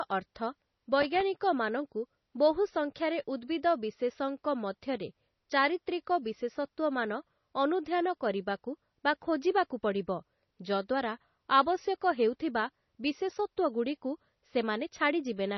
ଅର୍ଥ, ବୈଜ୍ଞାନିକମାନଙ୍କୁ ବହୁସଂଖ୍ୟାରେ ଉଦ୍ଭିଦ ବିଶେଷଙ୍କ ମଧ୍ୟରେ ଚାରିତ୍ରିକ ବିଶେଷତ୍ଵମାନ ଅନୁଧ୍ୟାନ କରିବାକୁ ବା ଖୋଜିବାକୁ ପଡ଼ିବ, ଯଦ୍ୱାରା ଆବଶ୍ୟକ ହେଉଥିବା ବିଶେଷତ୍ଵଗୁଡ଼ିକୁ ସେମାନେ ଛାଡ଼ିଯିବେନାହିଁ